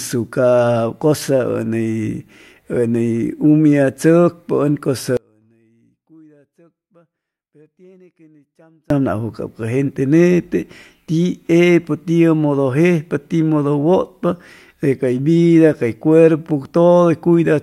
ca cʉsa ʉni humallachʉcpa ʉn cʉsa tzamtzamnajwʉ cap ca gente nete tiepʉ tiʉmodo jejpa timodo wʉtpa hʉy cay vida cay cuerpu todo hʉy cuidachʉcpa